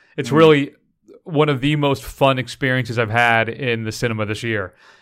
It's mm-hmm. really one of the most fun experiences I've had in the cinema this year